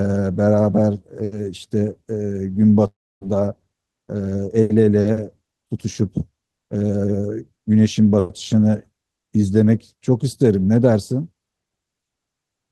beraber e, işte e, gün batımında e, el ele tutuşup e, güneşin batışını izlemek çok isterim. Ne dersin?